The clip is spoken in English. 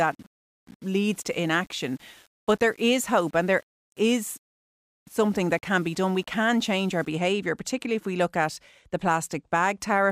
that leads to inaction. But there is hope, and there is something that can be done. We can change our behaviour, particularly if we look at the plastic bag tariff